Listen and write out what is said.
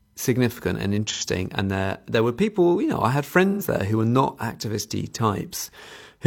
significant and interesting. And there, there were people, you know, I had friends there who were not activisty types